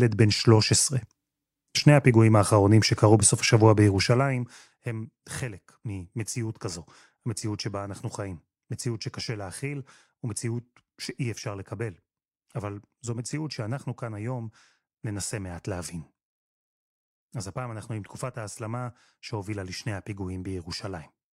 בן 13. שני הפיגועים האחרונים שקרו בסוף השבוע בירושלים הם חלק ממציאות כזו, המציאות שבה אנחנו חיים. מציאות שקשה להכיל ומציאות שאי אפשר לקבל. אבל זו מציאות שאנחנו כאן היום ננסה מעט להבין. אז הפעם אנחנו עם תקופת ההסלמה שהובילה לשני הפיגועים בירושלים.